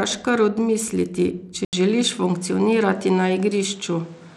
kar odmisliti, če želiš funkcionirati na igrišču.